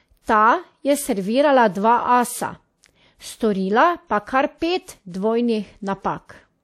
Ta je servirala dva asa, storila pa kar pet dvojnih napak.